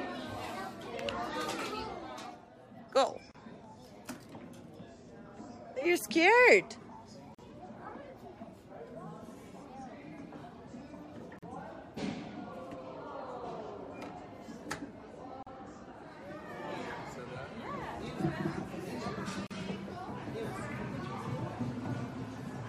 Go. You're scared.